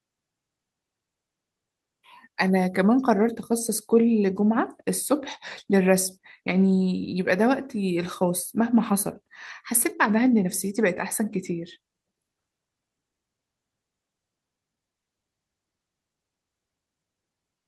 أنا كمان قررت أخصص كل جمعة الصبح للرسم يعني يبقى ده وقتي الخاص مهما حصل حسيت بعدها إن نفسيتي بقت أحسن كتير